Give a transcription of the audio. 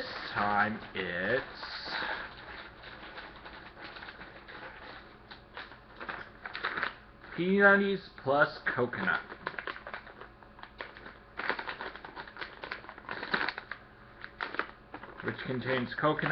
time it's... P Nutties plus coconut. Which contains coconut